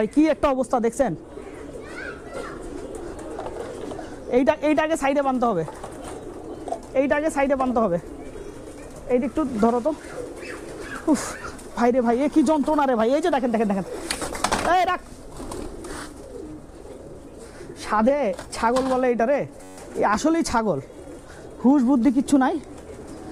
ভাই কী একটা অবস্থা দেখছেন এইটা এইটাকে সাইডে বানতে হবে এইটাকে সাইডে বানতে হবে এইটা একটু ধরো তো উফ ভাই রে ভাই এ কি যন্ত্রণা রে ভাই এই যে দেখেন দেখেন দেখেন এই রাখ সাধে ছাগল বলে এইটা রে আসলেই ছাগল হুশ বুদ্ধি কিচ্ছু নাই